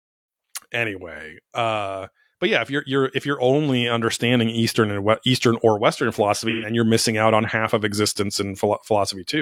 anyway, uh, but yeah, if you're you're if you're only understanding Eastern and we- Eastern or Western philosophy, you're missing out on half of existence and philo- philosophy too.